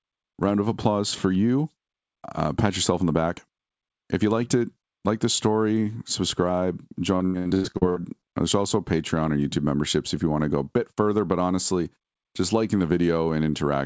round of applause for you. Uh, pat yourself on the back. If you liked it, like the story, subscribe, join me on Discord. There's also Patreon or YouTube memberships if you want to go a bit further. But honestly, just liking the video and interacting